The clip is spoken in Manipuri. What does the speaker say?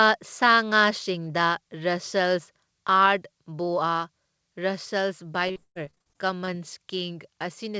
ꯁꯥ ꯉꯥꯁꯤꯡꯗ Russell's earth boa, Russell's viper, common skink